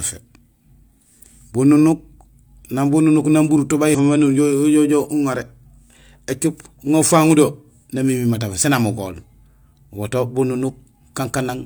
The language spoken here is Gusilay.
Bununuk, nang bununuk, nang buruto bayuho mémé, nujoow uŋaar écup uŋa ufaaŋ do; namimi matafé; siin namugool. Woto bununuk kankanang